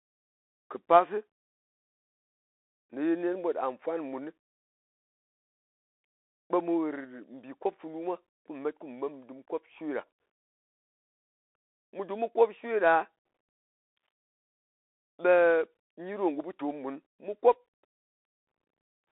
kɨ̀ pasɨ kòmèye nen ɓot àm nfwan munɨ, ɓe mu ghɨr mbì kop funu mwa, ko mù met ko mù met ko mu dɨm mu kop shwe ɗa. Mu dɨm mu kop shwe ɗa, ɓe nyi ɗo ngò butom mun. Mu